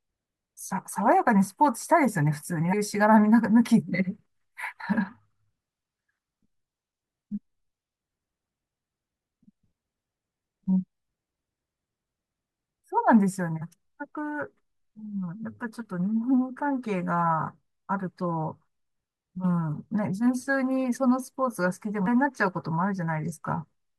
さ、爽やかにスポーツしたいですよね、普通に。ないうしがらみなんか 抜きで。うんそうなんですよね。結局、うん、やっぱちょっと日本関係があると、うん、ね、純粋にそのスポーツが好きでも、いになっちゃうこともあるじゃないですか。